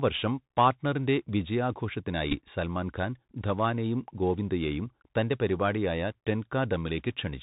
വർഷം പാർട്ണറിന്റെ വിജയാഘോഷത്തിനായി സൽമാൻ ഖാൻ ധവാനെയും ഗോവിന്ദയെയും തൻ്റെ പരിപാടിയായ ടെൻ കാ ഡമ്മിലേക്ക് ക്ഷണിച്ചു.